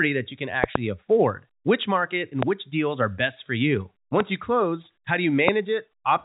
that you can actually afford? Which market and which deals are best for you? Once you close, how do you manage it,